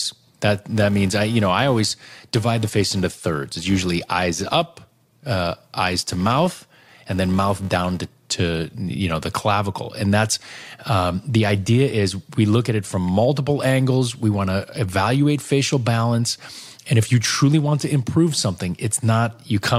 That that means I you know I always divide the face into thirds. It's usually eyes up, uh, eyes to mouth, and then mouth down to to you know the clavicle and that's um, the idea is we look at it from multiple angles we want to evaluate facial balance and if you truly want to improve something, it's not you come